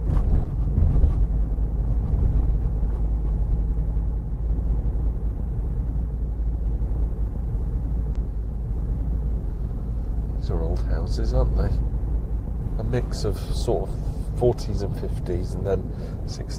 mix of sort of 40s and 50s and then 60s